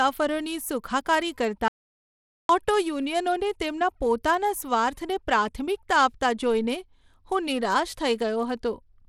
મુસાફરોની સુખાકારી કરતાં ઓટો યુનિયનોને તેમના પોતાના સ્વાર્થને પ્રાથમિકતા આપતા જોઈને હું નિરાશ થઈ ગયો હતો.